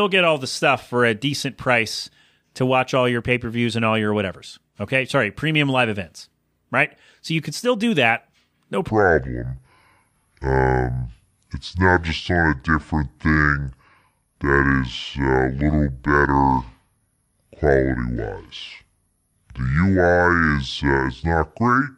get all the stuff for a decent price to watch all your pay per views and all your whatevers. Okay, sorry, premium live events, right? So you could still do that, no problem. Um, it's now just on a different thing that is uh, a little better quality wise. The UI is uh, is not great,